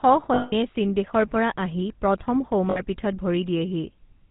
সসৈন্যে চীনদেশৰ পৰা আহি প্ৰথম সৌমাৰপীঠত ভৰি দিয়েহি